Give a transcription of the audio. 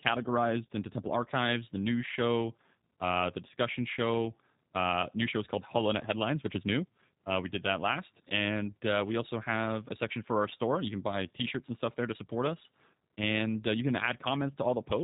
categorized into Temple Archives, the news show, uh, the discussion show. Uh, new show is called HoloNet Headlines, which is new. Uh, we did that last. And uh, we also have a section for our store. You can buy t shirts and stuff there to support us. And uh, you can add comments to all the